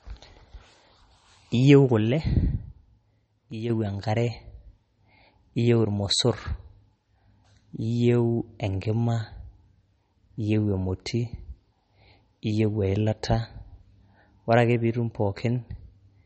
Iiyeu kule, iyeu enkare, iyeu imusur, iyeu enkima, iyeu emoti, iyeu ilata, ore ake piitum pookin